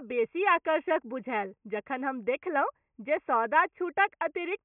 बेसी आकर्षक बुझायल जखन हम देखलहुँ जे सौदा छूटक अतिरिक्त